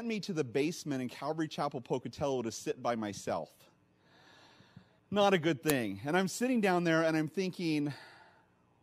me to the basement in Calvary Chapel, Pocatello, to sit by myself. Not a good thing. And I'm sitting down there, and I'm thinking,